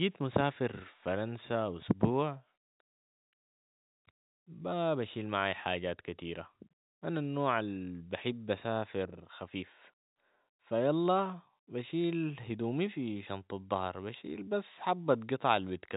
بقيت مسافر فرنسا أسبوع ما بشيل معاي حاجات كتيرة، أنا النوع البحب اسافر خفيف، فيلا بشيل هدومي في شنطة ظهر بشيل بس حبة قطعة